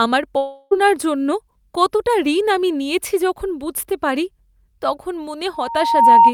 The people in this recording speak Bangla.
আমার পড়াশোনার জন্য কতটা ঋণ আমি নিয়েছি যখন বুঝতে পারি তখন মনে হতাশা জাগে!